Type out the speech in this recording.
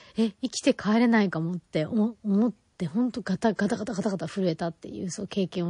え生きて帰れないかもって思ってほんとガタガタガタガタガタ震えたっていうそう経験